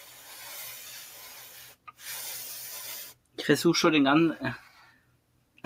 versuche schon den ganzen.